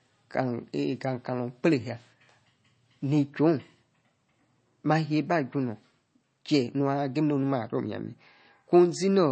kam-kalor. kple-haa. ni-chui oh-maa yie-ba. ajunor. che. nuu. aha. agim. nua-aromo-yamer. ku-zi